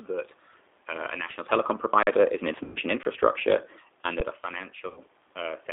that uh, a national telecom provider is an information infrastructure, and that a financial uh,